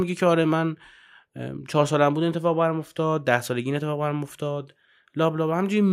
میگه که آره من چهار سالم بود اتفاق برم افتاد ده سالگی این اتفاق برام افتاد لاب لاب همجوری